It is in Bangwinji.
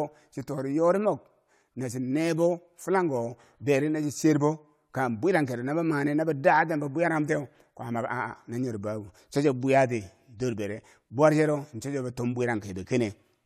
bo chitori yori mok nyo chin nebo filangho beri nachi cherbo kanghe bwirankero bero bo maneu no boda dan bobwiya ranghum tiyau kwama ki ha- ha no nyo re babu chocho bwiyati dur bere bwir chero chocho bo torm bwarang kenebero